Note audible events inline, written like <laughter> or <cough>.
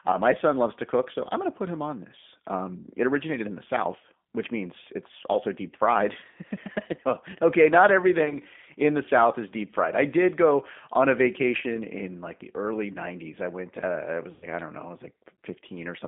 Uh, my son loves to cook, so I'm going to put him on this. Um, it originated in the South, which means it's also deep fried. <laughs> okay, not everything in the South is deep fried. I did go on a vacation in like the early 90s. I went, uh, I was I don't know, I was like 15 or